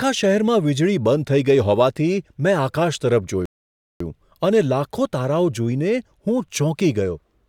શહેરમાં વીજળી બંધ થઈ ગઈ હોવાથી, મેં આકાશ તરફ જોયું અને લાખો તારાઓ જોઈને હું ચોંકી ગયો.